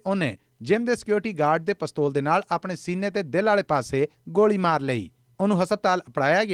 ਉਹਨੇ ਜਿਮ ਦੇ security guard ਦੇ ਪਿਸਤੌਲ ਦੇ ਨਾਲ ਆਪਣੇ ਸੀਨੇ ਤੇ ਦਿਲ ਵਾਲੇ ਪਾਸੇ ਗੋਲੀ ਮਾਰ ਲਈ ਉਹਨੂੰ ਹਸਪਤਾਲ ਅਪੜਾਇਆ